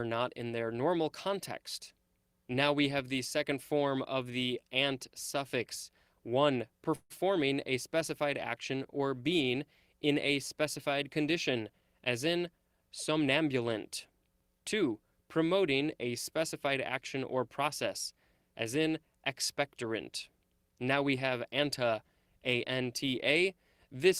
not in their normal context. Now we have the second form of the ant suffix 1. Performing a specified action or being in a specified condition, as in somnambulant. 2. Promoting a specified action or process, as in expectorant. Now we have anta, A N T A. This